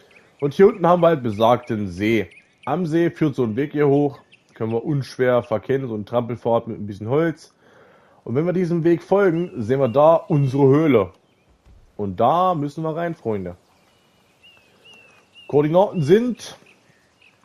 Und hier unten haben wir halt besagten See. Am See führt so ein Weg hier hoch. Können wir unschwer verkennen, so ein Trampelfahrt mit ein bisschen Holz. Und wenn wir diesem Weg folgen, sehen wir da unsere Höhle. Und da müssen wir rein, Freunde. Koordinaten sind